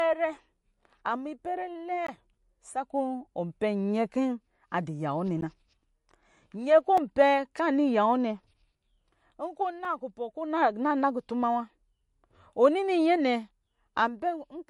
ipɛrɛ lɛɛ sakɔ ɔupɛ nyɛ kɔ adɔ yawa nɛna nyɛ kɔ opɛ kɔ anɔ yawɔ nɛ nkɔ ɔna kupe kɔ ɔna na kutuma wa wɔni kɔ yɛne ambɛ nkɔ